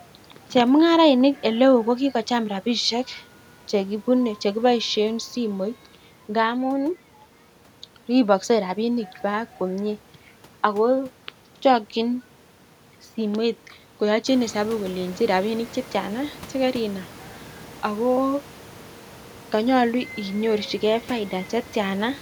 Chemungarainik eng oleoo ko kikocham rabishek chekibaishei simoit ngamuu chakchin simoit kolenji rabishek chetya chekaibaishei ak